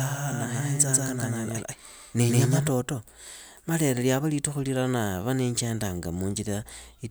kalaha ndahenzanga ndanyola ai niinyama toto? Ma lelo lyava litukhu lilala ndava niinjendanga muunjila